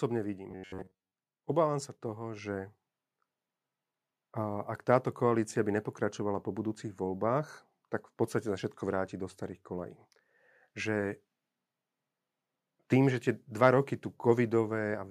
vidím, že obávam sa toho, že ak táto koalícia by nepokračovala po budúcich voľbách, tak v podstate sa všetko vráti do starých kolejí. Že tým, že tie dva roky tu covidové a